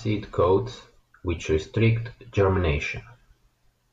seed coats which restrict germination.